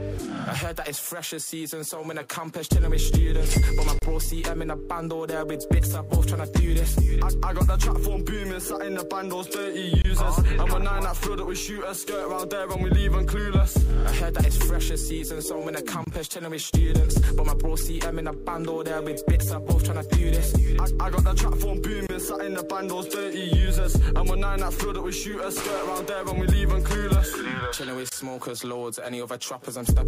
heard that it's fresher season, so I'm in a campus chilling with students. But my bro see CM in a band all there with bits that both trying to do this. I, I got the trap phone booming, sat in the band, those dirty users. Uh, and we're nine that field that we shoot us, skirt around there and we leaving clueless. I heard that it's fresher season, so I'm in a campus chilling with students. But my bro see CM in a band all there with bits that both trying to do this. I, I got the trap phone booming, sat in the band, those dirty users. And we're nine that field that we shoot us, skirt around there and we leaving clueless. Chilling with smokers, lords, any other trappers, I'm stepping